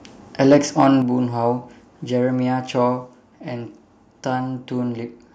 Alex Ong Boon Hau Jeremiah Choy and Tan Thoon Lip